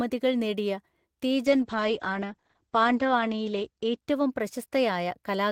ബഹുമതികൾ നേടിയ തീജൻ ഭായ് ആണ് പാണ്ഡവാണിയിലെ ഏറ്റവും പ്രശസ്തയായ കലാകാരി.